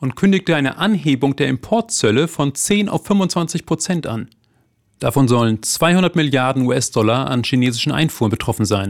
und kündigte eine Anhebung der Importzölle von 10 auf 25 Prozent an. Davon sollen 200 Milliarden US-Dollar an chinesischen Einfuhren betroffen sein.